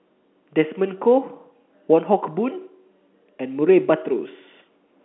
Desmond Kon Wong Hock Boon and Murray Buttrose